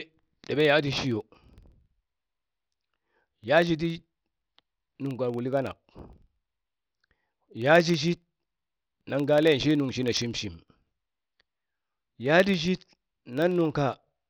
ɗebe yatishi yo, yatishid nung ka uli kanak, yashishit nan galen she nung shina shimshim, yatishid nan nungka